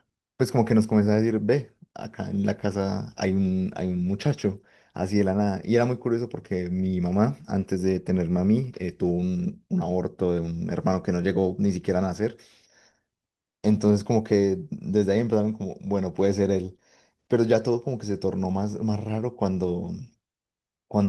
pues como que nos comenzó a decir, ve, acá en la casa hay un, hay un muchacho, así de la nada. Y era muy curioso porque mi mamá, antes de tenerme a mí, eh, tuvo un, un aborto de un hermano que no llegó ni siquiera a nacer. Entonces como que desde ahí empezaron como, bueno, puede ser él. Pero ya todo como que se tornó más, más raro cuando, cuando